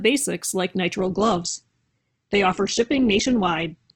basics like nitrile gloves. They offer shipping nationwide.